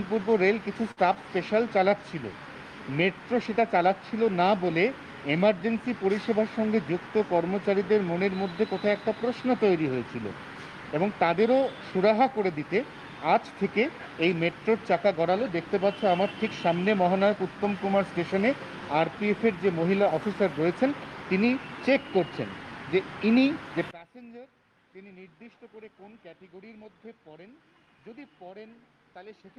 পূর্ব rail কিছু staff special চালাচ্ছিল metro সেটা চালাচ্ছিল না বলে এমার্জেন্সি পরিষেবার সঙ্গে যুক্ত কর্মচারীদের মনের মধ্যে কোথায় একটা প্রশ্ন তৈরি হয়েছিল এবং তাদেরও সুরাহা করে দিতে আজ থেকে এই মেট্রোর চাকা গড়ালো দেখতে পাচ্ছ আমার ঠিক সামনে মহানায়ক উত্তম কুমার স্টেশনে আরপিএফের যে মহিলা অফিসার রয়েছেন তিনি চেক করছেন যে ইনি যে প্যাসেঞ্জার তিনি নির্দিষ্ট করে কোন ক্যাটেগরির মধ্যে পড়েন যদি পড়েন তাহলে সেক্ষেত্রে